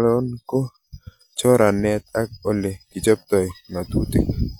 Leon ko choranet ak ole kichoptoi ng'atutik